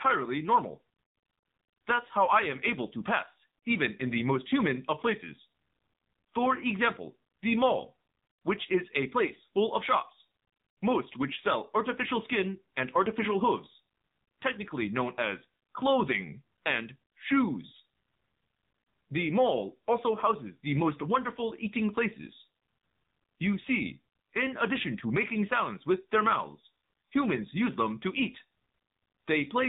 entirely normal. That's how I am able to pass, even in the most human of places. For example, the mall, which is a place full of shops, most which sell artificial skin and artificial hooves, technically known as clothing and shoes. The mall also houses the most wonderful eating places. You see, in addition to making sounds with their mouths, humans use them to eat. They place